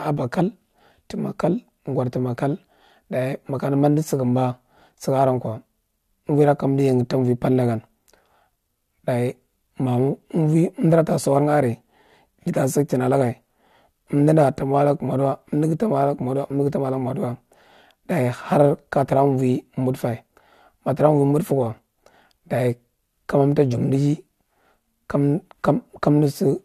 aba kal, tamakal, geri tumakal, daye makana madi sikumba sigaram ko, umvogra kamdi yegha talvoy parth dagan daye ma voy umdu tasi sourya are jata sichan ala ga umdi da umdu tamo dagu maduwa umdighi tamo dagha maduwa daye har ka tra a voy modfe ma tra voy modka ko day kama umta jundige ka kamdisir